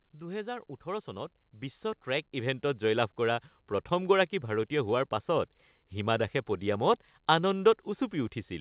২০১৮ চনত বিশ্ব ট্ৰেক ইভেণ্টত জয়লাভ কৰা প্ৰথমগৰাকী ভাৰতীয় হোৱাৰ পাছত হিমা দাসে প'ডিয়ামত আনন্দত উচুপি উঠিছিল।